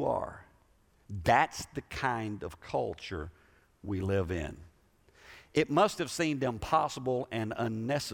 are. That's the kind of culture we live in. It must have seemed impossible and